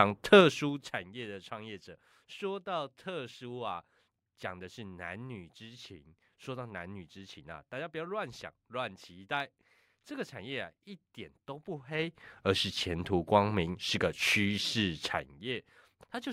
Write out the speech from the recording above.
特殊产业的创业者。说到特殊啊，讲的是男女之情。说到男女之情啊，大家不要乱想、乱期待。这个产业啊，一点都不黑，而是前途光明，是个趋势产业。它就